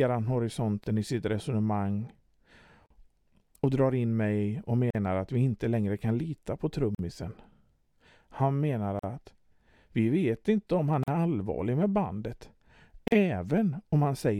han horisonten i sitt resonemang och drar in mig och menar att vi inte längre kan lita på trummisen. Han menar att vi vet inte om han är allvarlig med bandet, även om han säger